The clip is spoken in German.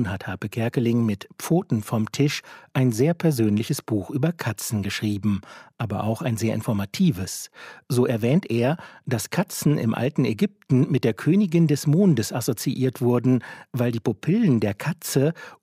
hat Harpe Kerkeling mit Pfoten vom Tisch ein sehr persönliches Buch über Katzen geschrieben, aber auch ein sehr informatives. So erwähnt er, dass Katzen im alten Ägypten mit der Königin des Mondes assoziiert wurden, weil die Pupillen der Katze